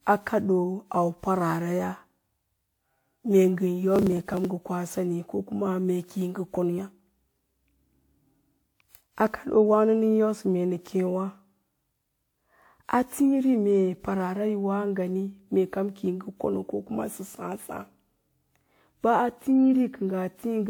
a kaɗoo au paraa raya, mee ngən yau ngə koa sani mee yin yau mee yi kə ngə konya, a kaɗoowáno unən yausə mee nə kééwá, a tííri mee paraara yi woa ngani mee kam kiyi ngə kono ko kuma sə sáásáá, bə a tííri kə ngaa tii ngə